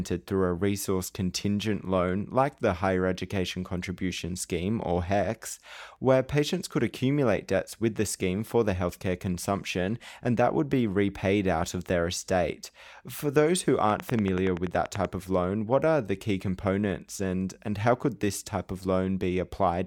through a resource contingent loan like the Higher Education Contribution Scheme or HECS, where patients could accumulate debts with the scheme for their healthcare consumption and that would be repaid out of their estate. For those who aren't familiar with that type of loan, what are the key components and, and how could this type of loan be applied